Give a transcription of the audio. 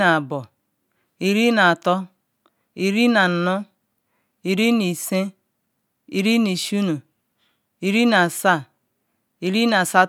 nu abo iri nu atul iri nu anu iri nu isin iri nu ishinu iri nu asa iri nu asatul